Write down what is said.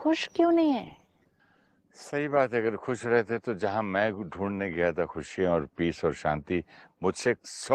खुश क्यों नहीं है सही बात है अगर खुश रहते तो जहाँ मैं ढूंढने गया था खुशियाँ और पीस और शांति मुझसे सौ